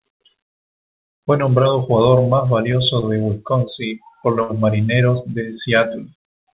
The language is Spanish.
Fue nombrado Jugador Más Valioso de Wisconsin por los Marineros de Seattle.